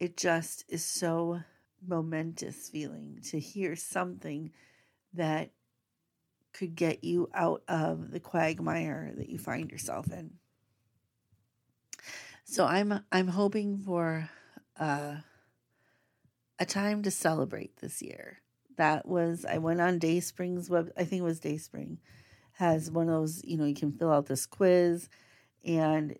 it just is so momentous feeling to hear something that could get you out of the quagmire that you find yourself in. So I'm I'm hoping for uh, a time to celebrate this year. That was I went on Dayspring's web. I think it was Dayspring has one of those. You know, you can fill out this quiz, and